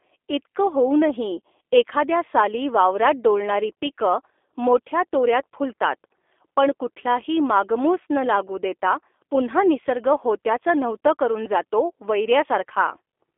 इतकं होऊनही एखाद्या साली वावरात डोलणारी पीकं मोठ्या तोऱ्यात फुलतात पण कुठलाही मागमूस न लागू देता पुन्हा निसर्ग होत्याचं नव्हतं करून जातो वैऱ्यासारखा.